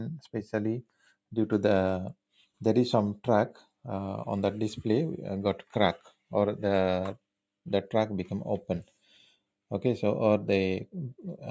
especially due to the there is some track uh, on that display uh, got crack or the the track become open okay so or they